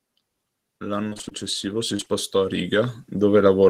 L'anno successivo si spostò a Riga, dove lavorò